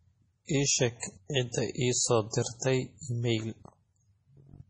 ii sheeg cidda ii soo dirtay iimayl